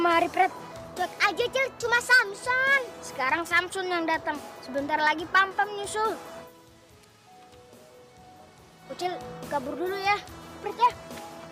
kemari Pret Cek aja, Cil. Cuma Samson. Sekarang Samson yang datang. Sebentar lagi Pampam nyusul. Ucil, oh, kabur dulu ya. Prit ya.